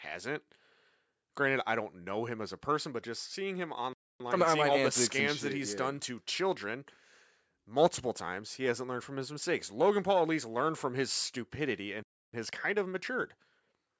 hasn't. Granted, I don't know him as a person, but just seeing him online From the and seeing online all the scams shit, that he's yeah. done to children multiple times, he hasn't learned from his mistakes. Logan Paul at least learned from his stupidity and has kind of matured.